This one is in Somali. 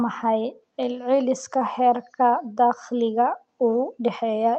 maxay celceliska heerka dakhliga u dhexeeya